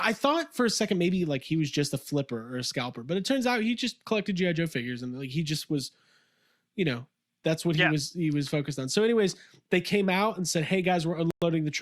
I thought for a second maybe like he was just a flipper or a scalper, but it turns out he just collected GI Joe figures and like he just was, you know, that's what yeah. he was he was focused on. So anyways, they came out and said, "Hey guys, we're unloading the